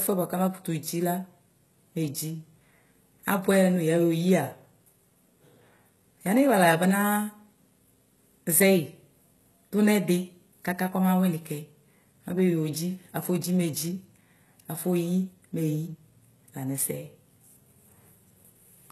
ɛfʋɛ kabkʋtʋ dzɩ la medzi abʋɛyɛ nʋ yayɔyɩ aa yanoɣla la yabana yɛyɩ dʋnɛdɩ kaka kɔba wini kɛ abewi odzi medzi afoyi mɛ eyi ɔtala nɛsɛ.